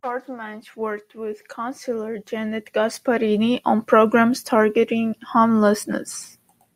Courtemanche worked with councillor Janet Gasparini on programs targeting homelessness.